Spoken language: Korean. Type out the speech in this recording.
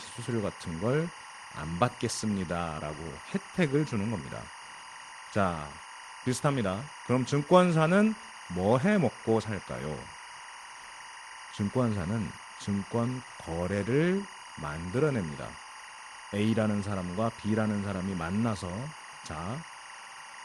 수수료 같은 걸 안 받겠습니다라고 혜택을 주는 겁니다. 자 비슷합니다. 그럼 증권사는 뭐해 먹고 살까요? 증권사는 증권 거래를 만들어냅니다. A라는 사람과 B라는 사람이 만나서 자,